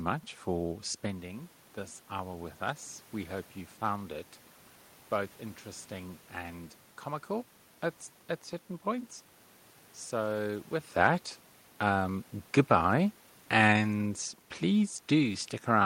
much for spending this hour with us we hope you found it both interesting and comical at at certain points. So with that, um, goodbye, and please do stick around